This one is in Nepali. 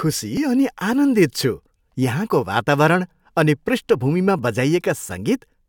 खुसी अनि आनन्दित छु, यहाँको वातावरण अनि पृष्ठभूमिमा बजाइएका सङ्गीत